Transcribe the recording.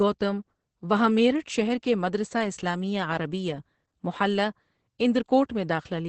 گوتم وہاں میرٹھ شہرکےمدرسہ اسلامیہ عربیہ محلہ اندرکوٹ میں داخلہ